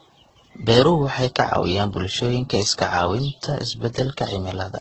Beeruhu waxay ka caawiyaan bulshooyinka iska caabinta isbeddelka cimilada.